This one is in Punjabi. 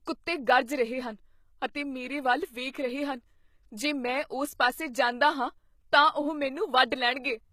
ਕੁੱਤੇ ਗਰਜ ਰਹੇ ਹਨ ਅਤੇ ਮੇਰੇ ਵੱਲ ਵੇਖ ਰਹੇ ਹਨ। ਜੇ ਮੈਂ ਉਸ ਪਾਸੇ ਜਾਂਦਾ ਹਾਂ ਤਾਂ ਉਹ ਮੈਨੂੰ ਵੱਢ ਲੈਣਗੇ।